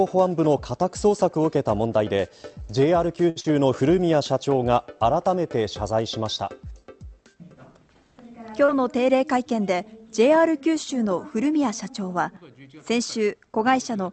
保安部の家宅捜索を受けた問題で JR 九州の古宮社長が改めて謝罪しました今日の定例会見で JR 九州の古宮社長は先週、子会社の